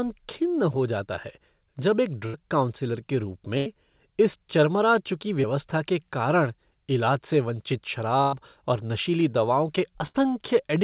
खिन्न हो जाता है जब एक ड्रग काउन्सलर के रूप में इस चरमरा चुकी व्यवस्था के कारण इलाज से वंचित शराब और नशीली दवाओं के असंख्य